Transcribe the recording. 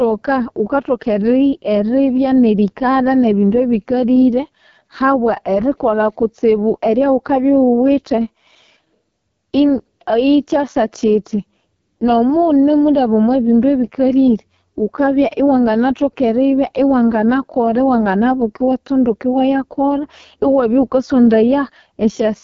akathoka, ghukathoka eri- eribya nerikalha nebindu ebikalire habwa erikolha kutsibu eryaghukabya ighuwithe. In- ikyasa kyithi nomughunamulhaba omwabindu ebikalire, ghukabya iwanganathoka eribya iwanganakolha, iwanganabuka iwatsinduka iwayakolha, iwabya ighukasondaya esyasente